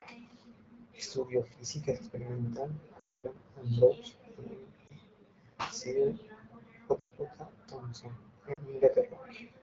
Estudió física experimental John Ambrose Fleming y Sir J. J. Thomson en Inglaterra.